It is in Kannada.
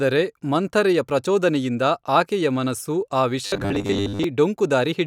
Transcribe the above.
ಆದರೆ ಮಂಥರೆಯ ಪ್ರಚೋದನೆಯಿಂದ ಆಕೆಯ ಮನಸ್ಸು ಆ ವಿಷಘಳಿಗೆಯಲ್ಲಿ ಡೊಂಕುದಾರಿ